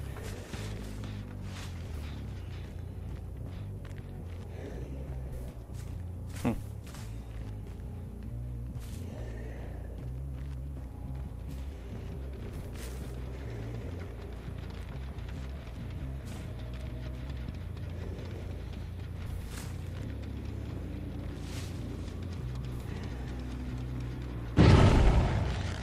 Hmm.